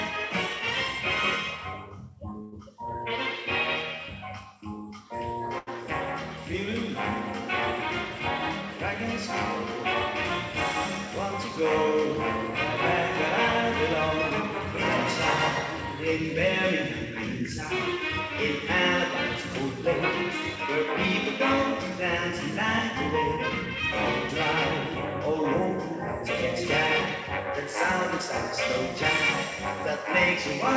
in in where people fancy dance away. All dry, all lonely, to get sky. That sound is like a slow jam that makes you want